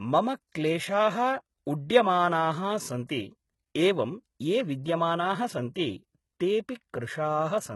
मम क्लेशाः उढ्यमानाः सन्ति एवं ये विद्यमानाः सन्ति तेऽपि कृशाः सन्ति